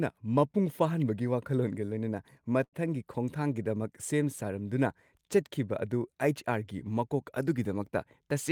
ꯃꯄꯨꯡ ꯐꯥꯍꯟꯕꯒꯤ ꯋꯥꯈꯜꯂꯣꯟꯒ ꯂꯣꯏꯅꯅ ꯃꯊꯪꯒꯤ ꯈꯣꯡꯊꯥꯡꯒꯤꯗꯃꯛ ꯁꯦꯝ ꯁꯥꯔꯝꯗꯨꯅ ꯆꯠꯈꯤꯕ ꯑꯗꯨ ꯑꯩꯆ. ꯑꯥꯔ. ꯒꯤ ꯃꯀꯣꯛ ꯑꯗꯨꯒꯤꯗꯃꯛꯇ